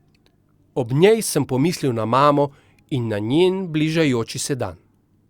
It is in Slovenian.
Ob njej sem pomislil na mamo in na njen bližajoči se dan.